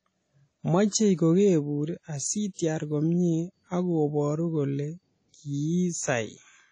Machei kokebur asitiar komie akoboru kole kiisai.